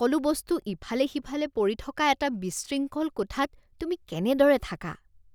বস্তু ইফালে সিফালে পৰি থকা এটা বিশৃংখল কোঠাত তুমি কেনেদৰে থাকা?